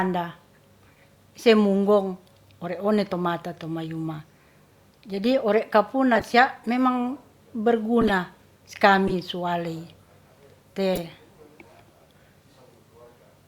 tanda se munggong ore one to mata to mayuma. Jadi ore kapuna sia memang berguna so lmia suwalei, te